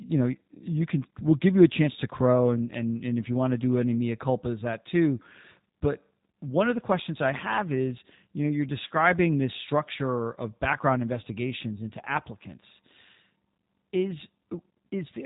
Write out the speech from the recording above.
you know, you can, we'll give you a chance to crow. And, and, and if you want to do any mea culpas, that too. But one of the questions I have is, you know, you're describing this structure of background investigations into applicants. Is is